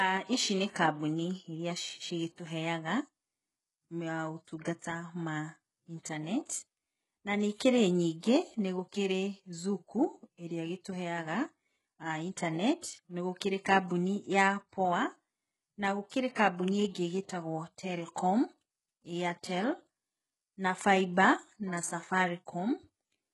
Ici nĩ kambuni irĩa cigĩtũheaga motungata ma intaneti, na nĩ ikĩrĩ nyingĩ, nĩ gũkĩrĩ Zuku ĩrĩa ĩgĩtũheaga intaneti, nĩ gũkĩrĩ kambuni ya POA na gũkĩrĩ kambuni ĩngĩ ĩgĩtagwo Telkom, Airtel, na Faiba ,na Safaricom,